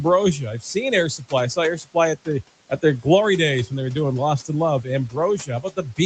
Ambrosia. I've seen Air Supply. I saw Air Supply at the at their glory days when they were doing Lost in Love. Ambrosia. How about the Bee